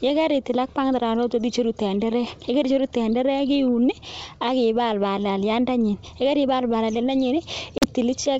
Ye kaitil ak panget anan ko rotwet icheru tenderek, ye kaicheru tenderek iun i akipal palaliandenyin, ye kaipal palaliandnyin itil icheget